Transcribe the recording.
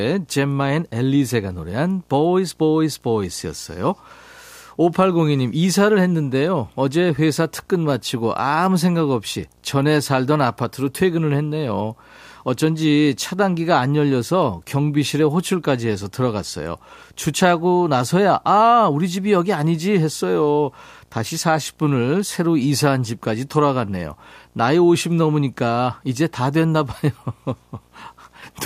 듀엣 젬마 앤 엘리세가 노래한 b o y 보이스 보이스 보이스였어요. 5802님 이사를 했는데요. 어제 회사 특근 마치고 아무 생각 없이 전에 살던 아파트로 퇴근을 했네요. 어쩐지 차단기가 안 열려서 경비실에 호출까지 해서 들어갔어요. 주차하고 나서야 아 우리 집이 여기 아니지 했어요. 다시 40분을 새로 이사한 집까지 돌아갔네요. 나이 50 넘으니까 이제 다 됐나 봐요.